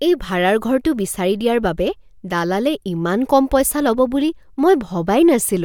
এই ভাড়াৰ ঘৰটো বিচাৰি দিয়াৰ বাবে দালালে ইমান কম পইচা ল'ব বুলি মই ভবাই নাছিলোঁ!